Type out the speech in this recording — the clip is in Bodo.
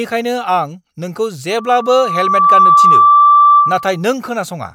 बेनिखायनो आं नोंखौ जेब्लाबो हेलमेट गान्नो थिनो, नाथाय नों खोनासङा!